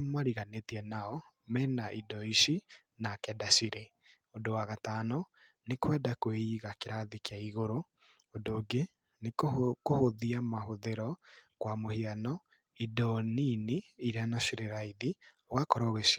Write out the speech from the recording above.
mariganĩtie nao, mena indo ici, nake ndacirĩ. Ũndũ wa gatano nĩkwenda kũiga kĩrathi kĩa igũrũ. Ũndũ ũngĩ nĩ kũhũthia mahũthĩro, kwa mũhiano, indo nini iria irĩ raithi, ũgakorwo